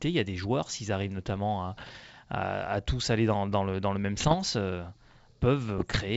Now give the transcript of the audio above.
Il y a des joueurs, s'ils arrivent notamment à, tous aller dans, dans, le, dans le même sens, peuvent créer